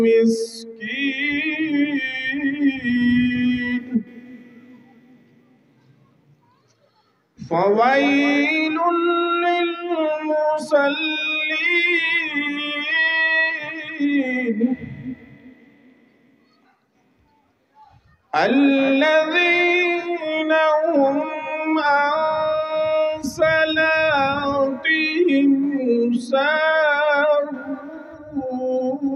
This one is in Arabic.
المسكين فويل للمصلين الذين هم عن صلاتهم ساهون